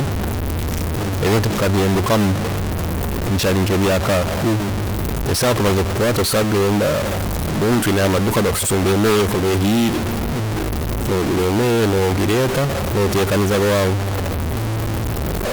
ebintu bikahindukamu, tibikyaali nkebyakala. Esaaha kakuba zikukwaata osobola kugenda, kunuuna twineyo amaduuka agari kutunda emere erikuba ehiire, nogura emere nogireeta nootekaniza bwangu,